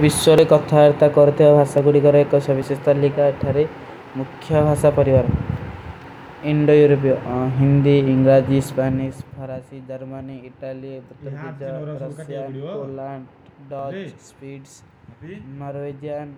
ଵିଶ୍ଵରେ କଥାଯର୍ତା କରତେ ହୈଂ, ଭାସା କୁଡୀ କରେଂ କୋ ସଵିଶେସ୍ଥା ଲିକା ଅଥାରେ ମୁଖ୍ଯା ଭାସା ପରିଵାର ହୈଂ। ହିଂଦେ, ଇଂଗ୍ରାଜୀ, ସ୍ପୈନେଶ, ଫରାଶୀ, ଦର୍ମାନେ, ଇଟାଲେ, ବତୁର୍ପିଜା, ପ୍ରସ୍ଯା, କୋଲାଂଟ, ଡୌଜ, ସ୍ପୀଡ୍ସ, ମର୍ଵେଜିଯାନ,